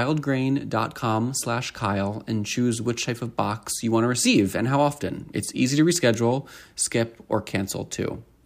wildgrain.com slash Kyle and choose which type of box you want to receive and how often. It's easy to reschedule, skip, or cancel too.